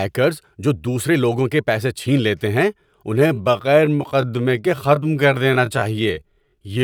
Hackers جو دوسرے لوگوں کے پیسے چھین لیتے ہیں انہیں بغیر مقدمے کے ختم کر دینا چاہیے۔ یہ